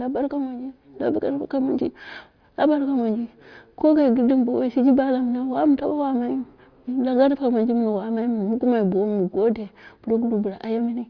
la barka mamai la barka monji, la barka mamai bo wai shijiu wamu taba waman yu, bo woi shiji bak minau woma tuba wamai ya, ba burka min min wamai mun mukumai bomu mu gode, proguru bila aye mini,